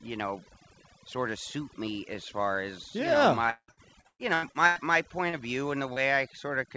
you know, sort of suit me as far as yeah. you know my you know, my my point of view and the way I sort of